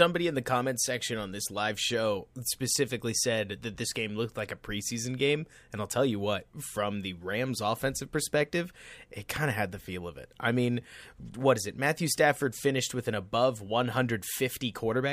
somebody in the comments section on this live show specifically said that this game looked like a preseason game, and I'll tell you what, from the Rams offensive perspective, it kind of had the feel of it. I mean, what is it? Matthew Stafford finished with an above 150 quarterback